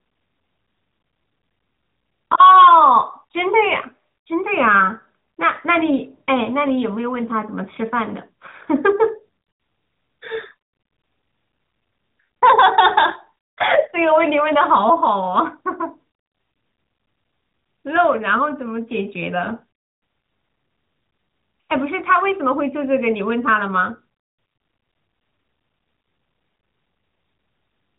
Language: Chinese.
哦，真的呀，真的呀。那那你，哎，那你有没有问他怎么吃饭的？这个问题问的好好哦，肉，然后怎么解决的？哎，不是他为什么会做这个？你问他了吗？